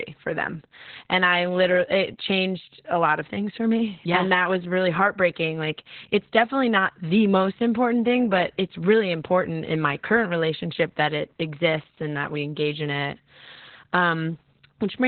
for them. And I literally, it changed a lot of things for me. Yeah. And that was really heartbreaking. Like, it's definitely not the most important thing, but it's really important in my current relationship that it exists and that we engage in it. Um, which